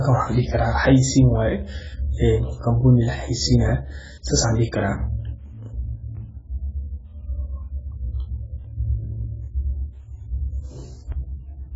Halkani waxaa dehi karah, xayesini waye ee company laxayesinayo sas Aya dehi karah .